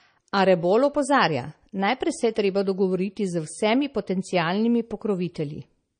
A Rebolj opozarja: 'Najprej se je treba dogovoriti z vsemi potencialnimi pokrovitelji.